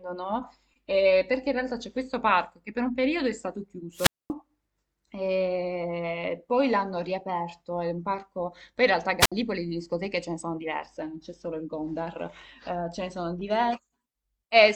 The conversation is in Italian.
scendono, eh, perché in realtà c'è questo parco che per un periodo è stato chiuso e poi l'hanno riaperto, è un parco, poi in realtà a Gallipoli di discoteche ce ne sono diverse, non c'è solo il Gondar, eh, ce ne sono diverse.